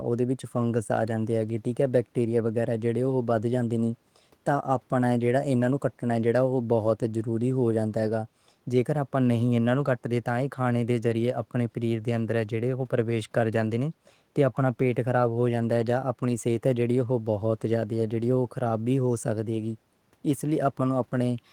اُدھ وِچ فنگس آ جاندی، جیہڑا بیکٹیریا وغیرہ ہے گا جو اُپج جاندا نیں۔ جیوں ساڈے ہتھ تے پیراں دے جڑے نَویں وڈّے ہو جاندے تے۔ جیکر نہ کَٹئے تاں کھان دے لئی اپنے شَریر دے اندر پرویش کر جاندا نیں۔ تے اپنا پیٹ خراب ہو جاندا تے اپنی صحت جیہڑی ہون بہت زیادہ جیہڑی اوہ خراب وی ہو سکدی اے۔ اس لئی اپنی